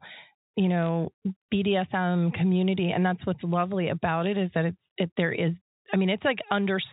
you know, BDSM community, and that's what's lovely about it is that it's it there is. I mean, it's like understood.